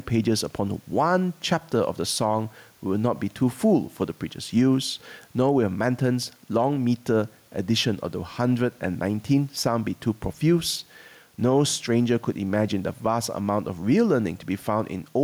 pages upon one chapter of the song, will not be too full for the preacher's use, nor will Manton's long meter edition of the 119 psalm be too profuse. No stranger could imagine the vast amount of real learning to be found in